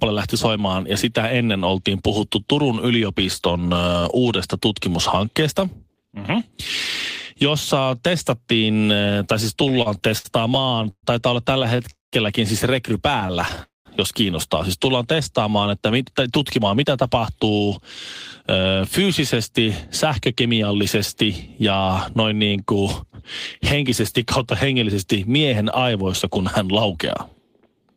lähti soimaan, ja sitä ennen oltiin puhuttu Turun yliopiston uudesta tutkimushankkeesta, mm-hmm. jossa testattiin, tai siis tullaan testaamaan, taitaa olla tällä hetkelläkin siis rekry päällä, jos kiinnostaa. Siis tullaan testaamaan, että mit, tutkimaan mitä tapahtuu ö, fyysisesti, sähkökemiallisesti ja noin niin kuin henkisesti kautta hengellisesti miehen aivoissa, kun hän laukeaa.